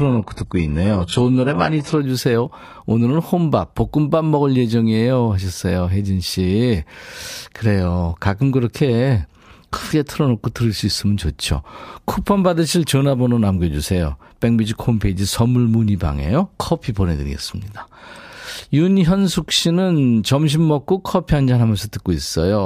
틀어놓고 듣고 있네요. 좋은 노래 많이 틀어주세요. 오늘은 혼밥, 볶음밥 먹을 예정이에요. 하셨어요. 혜진 씨. 그래요. 가끔 그렇게 크게 틀어놓고 들을 수 있으면 좋죠. 쿠폰 받으실 전화번호 남겨주세요. 백뮤직 홈페이지 선물 문의방에요. 커피 보내드리겠습니다. 윤현숙 씨는 점심 먹고 커피 한 잔 하면서 듣고 있어요.